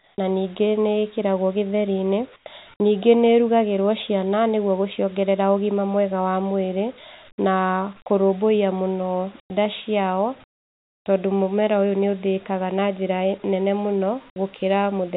na ningĩ nĩ ikĩragwo gĩtheri-inĩ, ningĩ nĩirugagĩrwo ciana nĩguo gũciongerera ũgima mwega wa mwĩrĩ na kũrũmbũiya mũno nda ciao, tondũ mũmera ũyũ nĩ ũthĩĩkaga na njĩra nene mũno gũkĩra